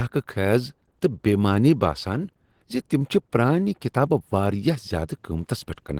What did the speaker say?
خیز تہٕ بے معنی باسان ز تم چھ پرانِہ کتابہٕ واریاہ زیادٕ قۭمتس پؠٹھ کٕنان۔